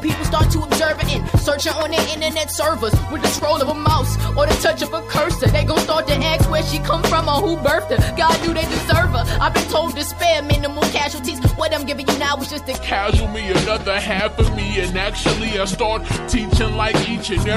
people start to observe it and searching on their internet servers with the scroll of a mouse or the touch of a cursor. They gon' start to ask where she come from or who birthed her. God knew they deserve her. I've been told to spare minimal casualties. What I'm giving you now is just a casual me, another half of me. And actually, I start teaching like each and